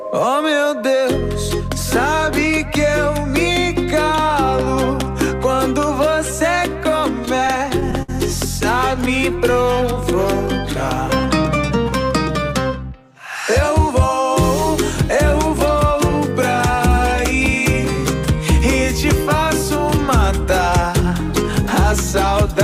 Oh meu Deus, sabe que eu me